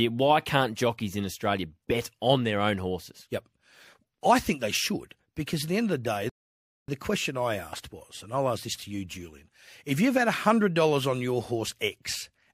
why can't jockeys in Australia bet on their own horses? Yep. I think they should because at the end of the day, the question I asked was, and I'll ask this to you, Julian if you've had $100 on your horse X,